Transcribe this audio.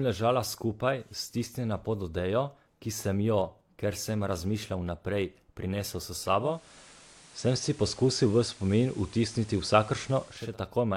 ležala skupaj, stisnjena pod odejo, ki sem jo, ker sem razmišljal vnaprej, prinesel s sabo, sem si poskusil v spomin vtisniti vsakršno, še tako